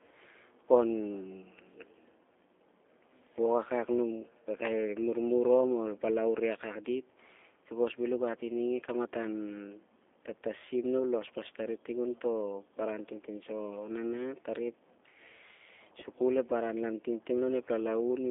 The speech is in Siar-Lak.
khon balaure akak dit. Tari ep pukun arehreh ep baran lamtin, tin onep lalaun